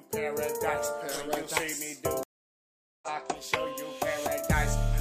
paradise. paradise. When you see me doing I can show you paradise.